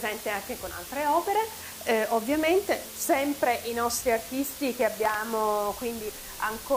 presente anche con altre opere. Eh, ovviamente sempre i nostri artisti che abbiamo, quindi